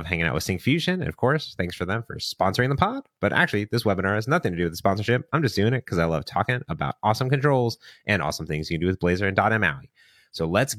hanging out with Syncfusion. And of course, thanks for them for sponsoring the pod. But actually, this webinar has nothing to do with the sponsorship. I'm just doing it because I love talking about awesome controls and awesome things you can do with Blazor and .maui. So let's